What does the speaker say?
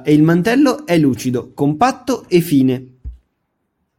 e il mantello è lucido, compatto e fine.